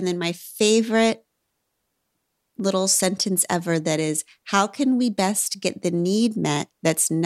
then my favorite little sentence ever that is how can we best get the need met that's